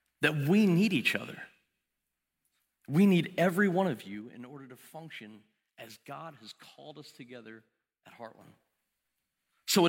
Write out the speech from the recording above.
that we need each other. We need every one of you in order to function as God has called us together at Heartland. So a